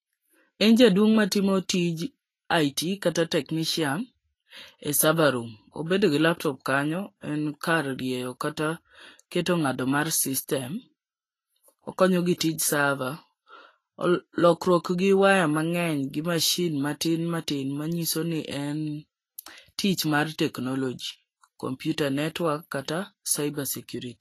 En jaduong' ma timo tij IT kata technician e server room. Obedo gi laptop kanyo en kar rieyo kata keto ng'ado mar system. Okonyo gi tij server .Lokruok gi waya mang'eny gi mashin matin matin manyiso ni en tich mar technology, computer network kata cyber security.